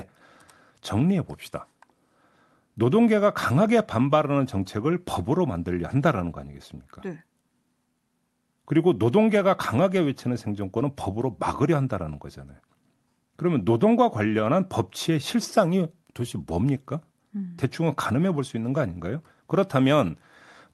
정리해 봅시다. 노동계가 강하게 반발하는 정책을 법으로 만들려 한다라는 거 아니겠습니까? 네. 그리고 노동계가 강하게 외치는 생존권은 법으로 막으려 한다라는 거잖아요. 그러면 노동과 관련한 법치의 실상이 도대체 뭡니까? 음. 대충은 가늠해 볼 수 있는 거 아닌가요? 그렇다면